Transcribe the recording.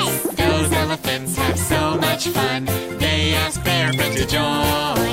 Those elephants have so much fun. They ask their friends to join.